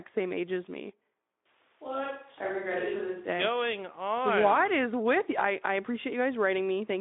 same age as me. What? I regret it to this day. Going on. What is with you? I I appreciate you guys writing me. Thank